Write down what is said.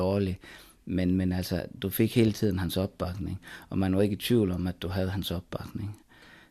dårlige. Men, men altså, du fik hele tiden hans opbakning, og man var ikke i tvivl om, at du havde hans opbakning.